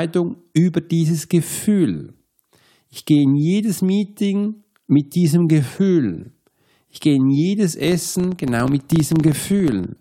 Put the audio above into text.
über dieses Gefühl. Ich gehe in jedes Meeting mit diesem Gefühl. Ich gehe in jedes Essen genau mit diesem Gefühl.